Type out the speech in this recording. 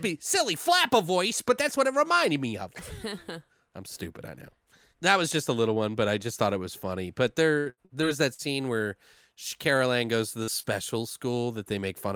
sippy, silly flapper voice, but that's what it reminded me of. I'm stupid. I know. That was just a little one, but I just thought it was funny. But there, there was that scene where Carol Ann goes to the special school that they make fun